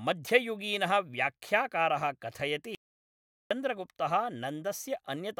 मध्ययुगीनः व्याख्याकारः कथयति, चन्द्रगुप्तः नन्दस्य